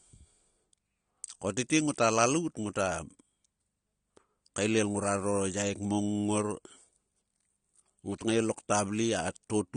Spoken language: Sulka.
Ko ngota lalout ngota kaelel nguro yaek mong ngor, ngot ngei loktave a totu.